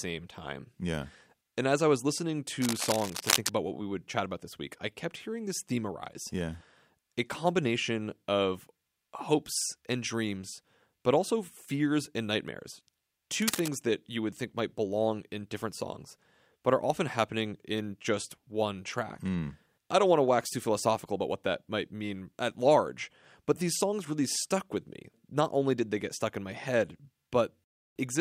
same time. Yeah. And as I was listening to songs to think about what we would chat about this week, I kept hearing this theme arise. Yeah. A combination of hopes and dreams, but also fears and nightmares. Two things that you would think might belong in different songs, but are often happening in just one track. Mm. I don't want to wax too philosophical about what that might mean at large, but these songs really stuck with me. Not only did they get stuck in my head, but existing